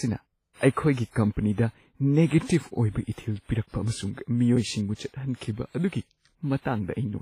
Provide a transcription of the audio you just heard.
ꯑꯁꯤꯅ ꯑꯩꯈꯣꯏꯒꯤ ꯀꯝꯄꯅꯤꯗ ꯅꯦꯒꯦꯇꯤꯕ ꯑꯣꯏꯕ ꯏꯊꯤꯜ ꯄꯤꯔꯛꯄ ꯑꯃꯁꯨꯡ ꯃꯤꯑꯣꯏꯁꯤꯡꯕꯨ ꯆꯠꯍꯟꯈꯤꯕ ꯑꯗꯨꯒꯤ ꯃꯇꯥꯡꯗ ꯑꯩ